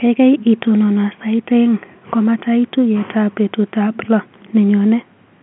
Kaikai itononona sait aeng' komatai tuiyetap betutap loo nenyone.